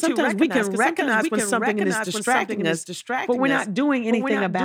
to recognize, because sometimes we can recognize when something is distracting us, but we're not